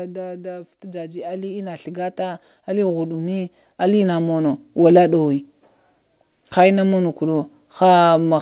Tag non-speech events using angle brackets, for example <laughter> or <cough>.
da, vita jajə inna ghgo to ə ghinumə, əe ina mono wal lahə ɗowe haəna manukunzwo <hesitation> ma